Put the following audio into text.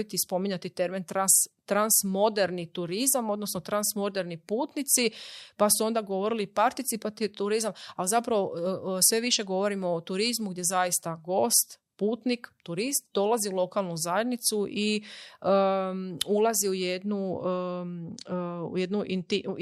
i spominjati termin transmoderni turizam, odnosno transmoderni putnici, pa su onda govorili participativni turizam, ali zapravo e, e, sve više govorimo o turizmu gdje zaista gost putnik, turist dolazi u lokalnu zajednicu i ulazi u jednu, jednu